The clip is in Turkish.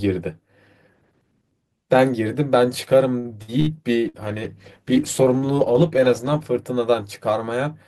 girdi ben girdim ben çıkarım deyip bir hani bir sorumluluğu alıp en azından fırtınadan çıkarmaya